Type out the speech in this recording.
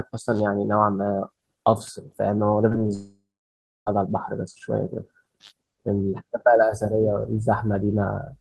أصلا يعني نوعا ما أفصل فاهم هو ده بالنسبة أقعد على البحر بس شوية كده لكن الحاجات بقى الأثرية الزحمة دي ما